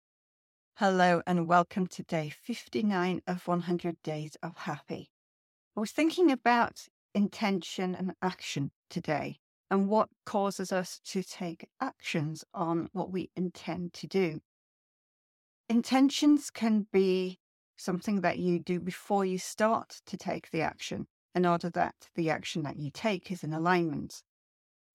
Hello and welcome to day 59 of 100 Days of Happy. I was thinking about intention and action today and what causes us to take actions on what we intend to do. Intentions can be something that you do before you start to take the action in order that the action that you take is in alignment